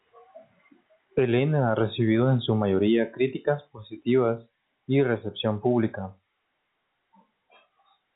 Helena ha recibido en su mayoría críticas positivas y recepción pública.